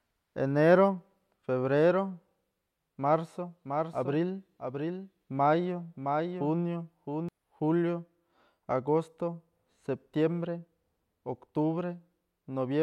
Enero, febrero, marzo, abril, mayo, junio, julio, agosto, septiembre, octubre, noviembre,